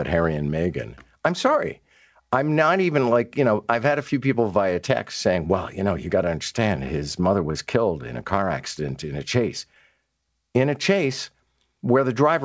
Harry and Meghan, I'm sorry. I'm not even like, you know, I've had a few people via text saying, well, you know, you got to understand his mother was killed in a car accident in a chase. In a chase where the driver